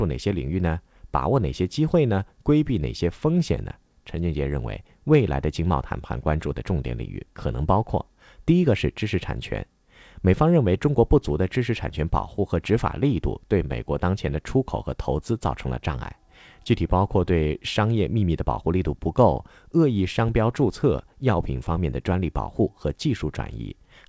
哪些领域呢？把握哪些机会呢？规避哪些风险呢？陈俊杰认为，未来的经贸谈判关注的重点领域可能包括：第一个是知识产权。美方认为中国不足的知识产权保护和执法力度，对美国当前的出口和投资造成了障碍。具体包括对商业秘密的保护力度不够、恶意商标注册、药品方面的专利保护和技术转移，